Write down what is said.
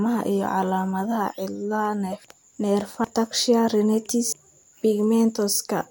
iyo calaamadaha cilada Nerfaha ataxia retinitis pigmentoska?